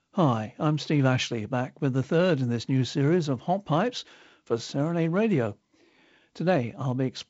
Hi, I'm Steve Ashley, back with the third in this new series of Hot Pipes for Serenade Radio. Today, I'll be